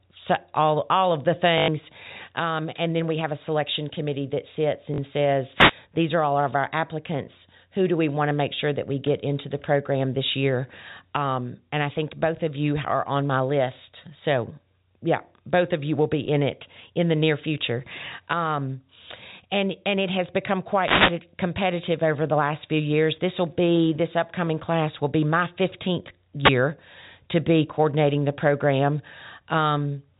all all of the things, um, and then we have a selection committee that sits and says these are all of our applicants. Who do we want to make sure that we get into the program this year? Um, and I think both of you are on my list. So, yeah, both of you will be in it in the near future. Um, and and it has become quite competitive over the last few years. This will be this upcoming class will be my fifteenth year to be coordinating the program. Um,